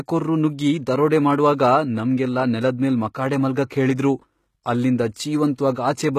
ದರೋಡೆಕೋರ್ರು ನುಗ್ಗಿ ದರೋಡೆ ಮಾಡ್ವಾಗ ನಮ್ಗೆಲ್ಲ ನೆಲದ್ಮೇಲ್ ಮಕಾಡೆ ಮಲ್ಗಕ್ ಹೇಳಿದ್ರು, ಅಲ್ಲಿಂದ ಜೀವಂತ್ವಾಗ್ ಆಚೆ